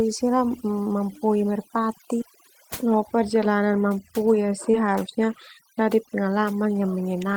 sila mampui merpati no perjalanan mampui seharusnya dadi pengalaman yang menyenangkan.